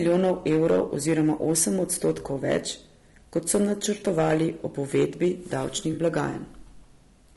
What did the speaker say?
milijonov evrov oziroma osem odstotkov več, kot so načrtovali ob uvedbi davčnih blagajn.